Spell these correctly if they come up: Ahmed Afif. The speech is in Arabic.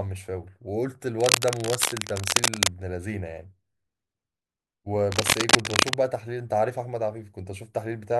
مش فاول وقلت الواد ده ممثل تمثيل ابن لذينه يعني وبس ايه كنت بشوف بقى تحليل انت عارف احمد عفيف كنت اشوف التحليل بتاعه